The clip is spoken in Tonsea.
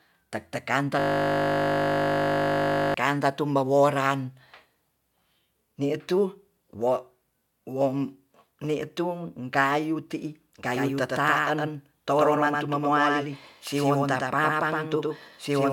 tek-tekan tek-tekan tatum maworang ni tu wo-wong witu kayu ti'i kayu tetaen toromantu momuali siwon ta papang tu wiwon